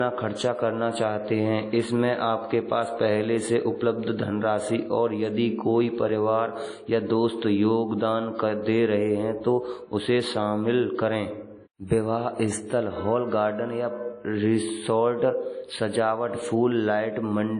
खर्चा करना चाहते हैं, इसमें आपके पास पहले से उपलब्ध धनराशि और यदि कोई परिवार या दोस्त योगदान दे रहे हैं तो उसे शामिल करें। विवाह स्थल होले गार्डन या रिसॉर्ट सजावट, फूल, लाइट, मंडप,